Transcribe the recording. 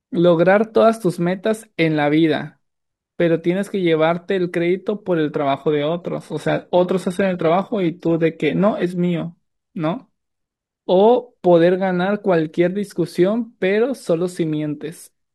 Lograr todas tus metas en la vida, pero tienes que llevarte el crédito por el trabajo de otros. O sea, otros hacen el trabajo y tú de que no, es mío, ¿no? O poder ganar cualquier discusión, pero solo si mientes.